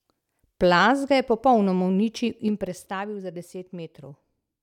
Plaz ga je popolnoma uničil in prestavil za deset metrov.